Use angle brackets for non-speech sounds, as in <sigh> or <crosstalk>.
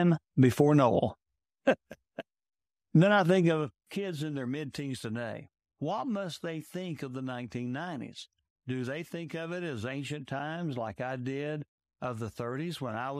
before Noel. <laughs> then I think of kids in their mid teens today. What must they think of the 1990s? Do they think of it as ancient times like I did of the 30s when I